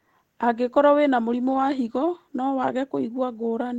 Angĩkorwo wĩna mũrimũ wa higo, no wage kũigua ngũrani